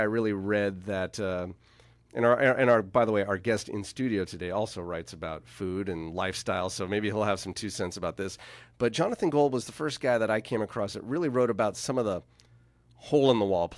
I really read that. Uh, and our and our by the way, our guest in studio today also writes about food and lifestyle, so maybe he'll have some two cents about this. But Jonathan Gold was the first guy that I came across that really wrote about some of the hole in the wall